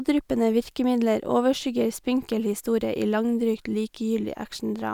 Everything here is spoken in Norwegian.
Bloddryppende virkemidler overskygger spinkel historie i langdrygt, likegyldig actiondrama.